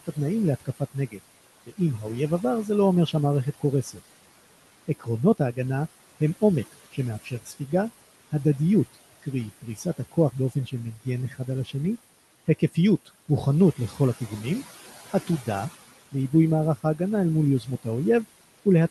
את התנאים להתקפת נגד. ואם האויב עבר, זה לא אומר שהמערכת קורסת. עקרונות ההגנה הם עומק שמאפשר ספיגה, הדדיות, קרי פריסת הכוח באופן שמגן אחד על השני, היקפיות, מוכנות לכל הכיוונים, עתודה, לעיבוי מערך ההגנה אל מול יוזמות האויב ולהתקפת